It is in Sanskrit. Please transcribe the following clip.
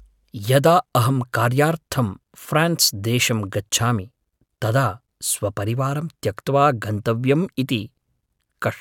यदा अहं कार्यार्थं फ्रान्स्देशं गच्छामि तदा स्वपरिवारं त्यक्त्वा गन्तव्यमिति